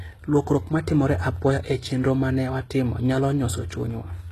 Lokruok ma timore apoya e chenro ma ne watimo nyalo nyoso chunywa.